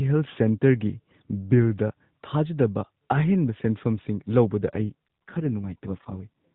health ꯁꯦꯟꯇꯔꯒꯤ ꯕꯤꯜꯗ ꯊꯥꯖꯗꯕ ꯑꯍꯦꯟꯕ ꯁꯦꯟꯐꯝꯁꯤꯡ ꯂꯧꯕꯗ ꯑꯩ ꯈꯔ ꯅꯨꯡꯉꯥꯏꯇꯕ ꯐꯥꯎꯏ,